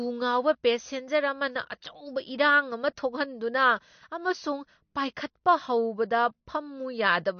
ꯉꯥꯎꯕ ꯄꯦꯁꯦꯟꯖꯔ ꯑꯃꯅ ꯑꯆꯧꯕ ꯏꯔꯥꯡ ꯑꯃ ꯊꯣꯛꯍꯟꯗꯨꯅ ꯑꯃꯁꯨꯡ ꯄꯥꯏꯈꯠꯄ ꯍꯧꯕꯗ ꯐꯝꯃꯨ